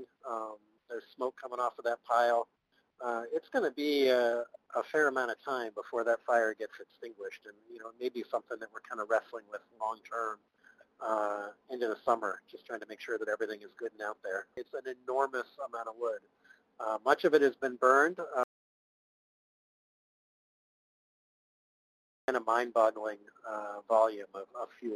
Um, there's smoke coming off of that pile uh, it's going to be a, uh, a fair amount of time before that fire gets extinguished, and you know it may be something that we're kind of wrestling with long term uh, into the summer, just trying to make sure that everything is good and out there. It's an enormous amount of wood. Uh, much of it has been burned, uh, kind of mind-boggling uh, volume of, of